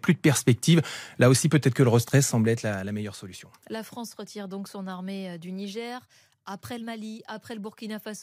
plus de perspective, là aussi peut-être que le retrait semble être la meilleure solution. La France retire donc son armée euh, du Niger après le Mali, après le Burkina Faso.